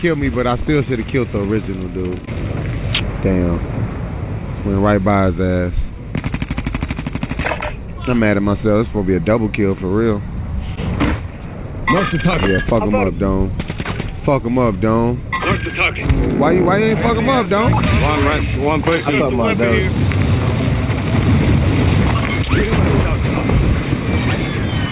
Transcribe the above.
killed me, but I still should have killed the original dude. Damn, went right by his ass. I'm mad at myself. It's gonna be a double kill for real. Yeah, fuck him up, Dome. Fuck him up, Dome. Why you why you ain't fuck him up, Dome? One right, one person. I thought my dog. Thank you.